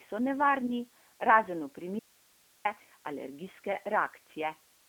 niso nevarni, razen v primeru alergijske reakcije.